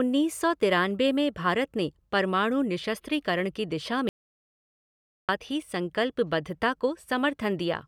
उन्नीस सौ तिरानबे में भारत ने परमाणु निःशस्त्रीकरण की दिशा में साथ ही संकल्पबद्धता को समर्थन दिया।